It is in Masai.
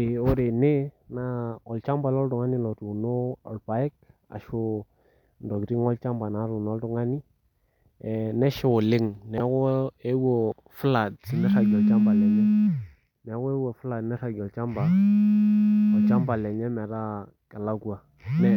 Eeh wore ene, naa olchamba loltungani otuuno irpaek ashu intokitin olchamba lootuno oltungani, nesha oleng',neeku eewuo floods nirragie olchamba lenye. Neeku eewuo floods nirragie olchamba lenye metaa kelakwa,